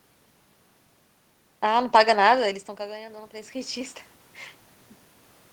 Ah, não paga nada. Eles estão cagando andando pra skatista.